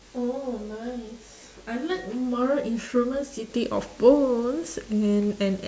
oh nice I like mortal-instruments city-of-bones and and